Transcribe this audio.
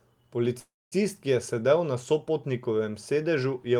Policist, ki je sedel na sopotnikovem sedežu, je